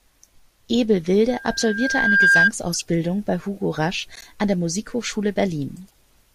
Ebel-Wilde absolvierte eine Gesangsausbildung bei Hugo Rasch an der Musikhochschule Berlin.